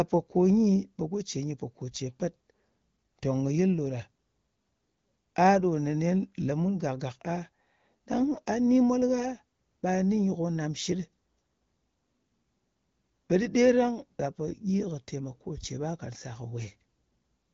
pò kò nyi, ɓe go ce nyɨ pò kò ce pet. Tòng kɨ yɨl ɗo ɗa. A ɗo nē nen lē mun gak-gak a. Ɗang a ni mol gha ɓa ni nyɨ ko nàmshit ɗɨ, ɓe ɗɨder ɗang ghà pò gyi kɨ taimako ce ɓa kàt dɨ wè?